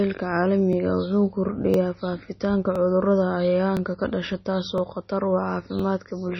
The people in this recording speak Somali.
caalamiga ah wuxuu kordhiyaa faafitaanka cudurrada cayayaanka ka dhasha, taasoo khatar ku ah caafimaadka